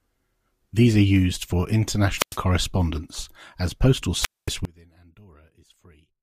These are used for international correspondence, as postal service within Andorra is free.